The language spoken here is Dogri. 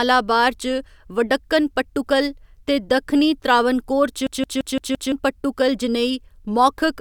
मालाबार च वडक्कन पट्टुकल ते दक्षिणी त्रावणकोर च पट्टुकल जनेही मौखिक